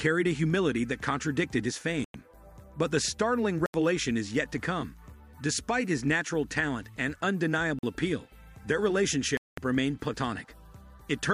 carried a humility that contradicted his fame. But the startling revelation is yet to come. Despite his natural talent and undeniable appeal, their relationship remained platonic. It